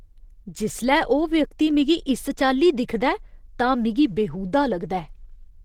जिसलै ओह् व्यक्ति मिगी इस चाल्ली दिखदा ऐ तां मिगी बेहूदा लगदा ऐ।